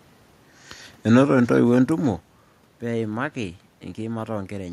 Enoto intoiwuo entumo peyie eimaki enkiimata oonkera